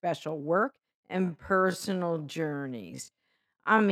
special work and personal journeys. I'm